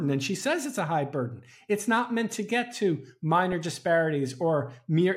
and she says it's a high burden. It's not meant to get to minor disparities or mere